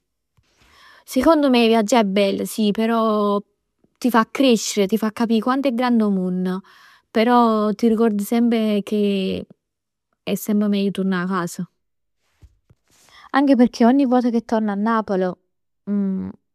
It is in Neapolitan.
Secondo me viaggià è bello sì, però ti fa crescere, ti fa capì quanto è grande 'o munn. Però t'arricuord semp che è semp meglio turnà 'a cas. Anche perchè ogni vot ca torn a Napl